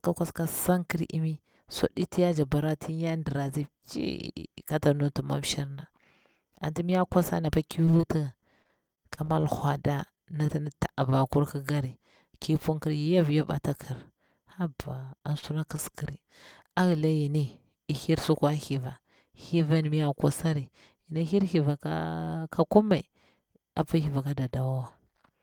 ka kwasa ka san kir imi suaɗi ti yajak barawa tig ya dira tsi chiy kata nuti man shirna, anti mi ya kwasa ni apa ki wuti ka mal whada nati ndi ta abakwu ki ka ri ku punkir yip yip a ta kir haba an suna kiskiri. A walai yini iy hir sukwa thliva sukwa thliva ni mi kwasari nyi hir hiva ka kum maira pa hiva ka daddawa wa